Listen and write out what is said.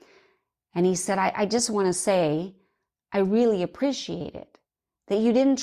And he said, I, I just want to say, I really appreciate it that you didn't